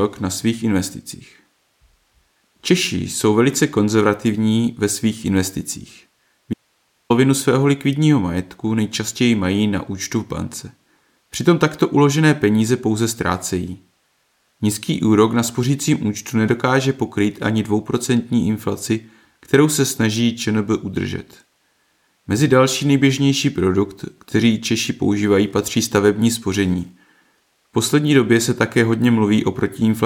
rok na svých investicích? Češi jsou velice konzervativní ve svých investicích. polovinu svého likvidního majetku nejčastěji mají na účtu v bance. Přitom takto uložené peníze pouze ztrácejí. Nízký úrok na spořícím účtu nedokáže pokrýt ani dvouprocentní inflaci, kterou se snaží ČNB udržet. Mezi další nejběžnější produkt, který Češi používají, patří stavební spoření – poslední době se také hodně mluví o protiinflačních